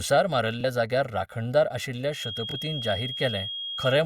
खुर्सार मारल्ल्या जाग्यार राखणदार आशिल्ल्या शतपतीन जाहीर केलें, खरें